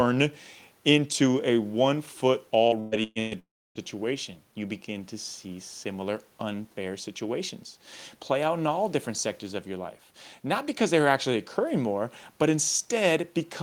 into a one foot already in the situation. You begin to see similar unfair situations play out in all different sectors of your life. Not because they're actually occurring more, but instead because